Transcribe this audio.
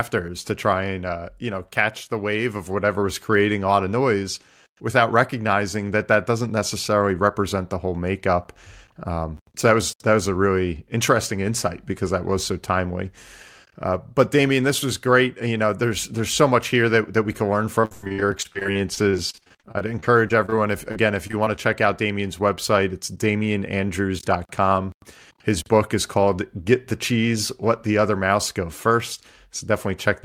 after is to try and uh, you know catch the wave of whatever was creating a lot of noise without recognizing that that doesn't necessarily represent the whole makeup um, so that was that was a really interesting insight because that was so timely uh, but Damian, this was great. You know, there's there's so much here that, that we can learn from from your experiences. I'd encourage everyone if again if you want to check out Damian's website, it's damianandrews.com. His book is called Get the Cheese, Let the Other Mouse Go First. So definitely check